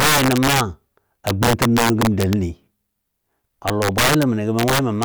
we nən maa a guntəm nənɔ gəm deləni. A lɔ bwayilin məndi gəmi we mə